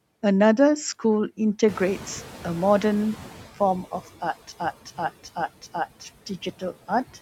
another school integrates a modern form of art digital art